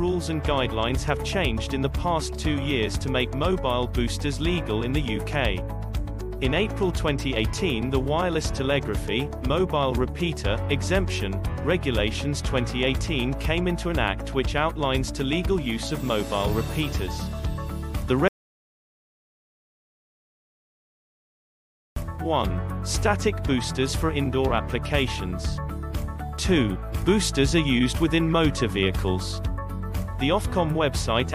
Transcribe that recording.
rules and guidelines have changed in the past two years to make mobile boosters legal in the UK. In April 2018 the Wireless Telegraphy, Mobile Repeater, Exemption, Regulations 2018 came into an act which outlines to legal use of mobile repeaters. The 1. Static boosters for indoor applications. 2. Boosters are used within motor vehicles. The Ofcom website